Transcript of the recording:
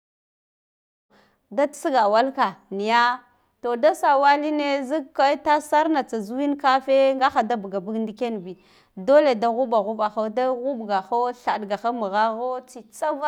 tsin ghaya to da sigawalka niya to da sawaline zik ka i tas sarna tsa zuwing kafe ngaha ba bug a bug ndikenbi dole da huɓa huɓaho da hubgaho thaɗgaha mugha gho tsitsa